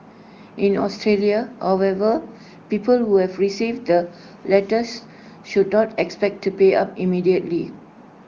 in Australia however people who have received the letters should not expect to pay up immediately